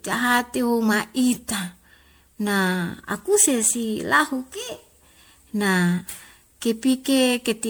jahate huma ita na akuse si lahuk ki na kepike keti